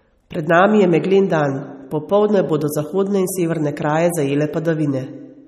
Pred nami je meglen dan, popoldne bodo zahodne in severne kraje zajele padavine.